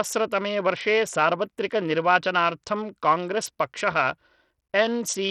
वर्षे सार्वत्रिकनिर्वाचनार्थं काङ्ग्रेस् पक्षः एन् सी